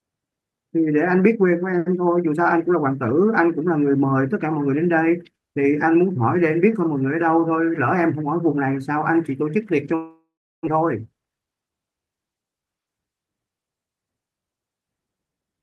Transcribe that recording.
thì để anh biết quê của em thôi dù sao anh cũng là hoàng tử anh cũng là người mời tất cả mọi người đến đây thì anh muốn hỏi để anh biết thôi mọi người ở đâu thôi lỡ em không hỏi vùng này sao anh chỉ tổ chức tiệc cho thôi